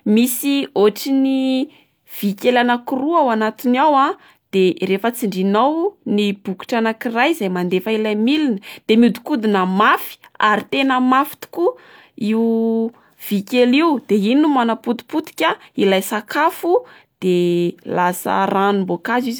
misy otriny vy kely anaky roa ao anatiny ao a de rehefa tsindrinao ny bokotra anak'iray izay mandefa ilay milina de miodikodina mafy ary tena mafy tokoa io vy kely io de iny no manapotipotika ilay sakafo de lasa ranom-boakazo izy